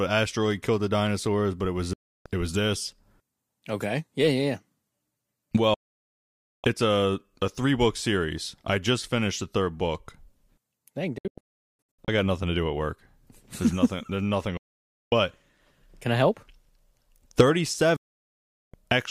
an asteroid killed the dinosaurs, but it was it was this. Okay. Yeah, yeah, yeah. Well, it's a a three book series. I just finished the third book. Dang, dude. I got nothing to do at work. There's nothing. there's nothing But can I help? Thirty-seven actually